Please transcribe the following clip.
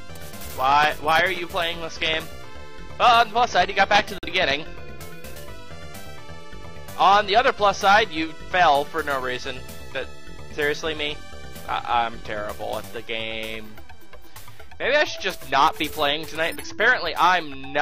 Why why are you playing this game? Well, on the plus side, you got back to the beginning. On the other plus side, you fell for no reason. That seriously, me. I, I'm terrible at the game. Maybe I should just not be playing tonight, because apparently I'm